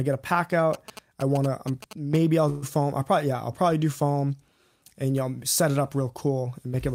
to get a Packout. I want to um, maybe I'll do foam. I'll probably yeah, I'll probably do foam, and you know, set it up real cool and make it